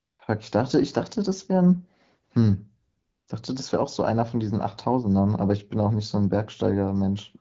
fuck, ich dachte, ich dachte, das wären. Hm. Ich dachte, das wäre auch so einer von diesen Achttausendern. aber ich bin auch nicht so ein Bergsteiger-Mensch.